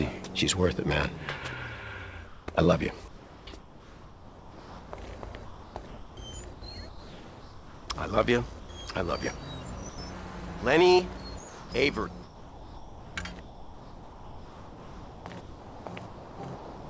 She's worth it, man. I love you. I love you. I love you. Lenny Avery.